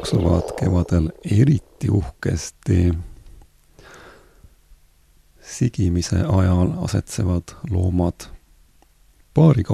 krooksuvad kevadel eriti uhkesti sigimise ajal asetsevad loomad paarikaupa.